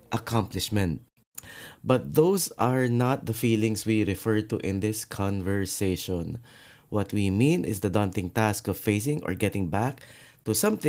accomplishment. But those are not the feelings we refer to in this conversation. What we mean is the daunting task of facing or getting back to something